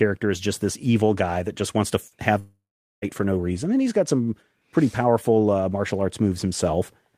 character is just this evil guy that just wants to f- have fight for no reason. And he's got some pretty powerful uh, martial arts moves himself.